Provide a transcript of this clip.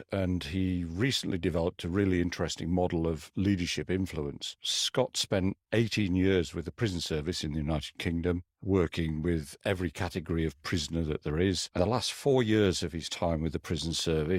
and he recently developed a really interesting model of leadership influence. Scott spent 18 years with the prison service in the United Kingdom working with every category of prisoner that there is. And the last four years of his time with the prison service,